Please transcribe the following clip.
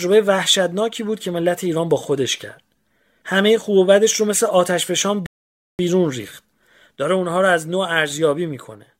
وحشتناکی بود که ملت ایران با خودش کرد همه خوب و بدش رو مثل آتش فشان بیرون ریخت داره اونها رو از نوع ارزیابی میکنه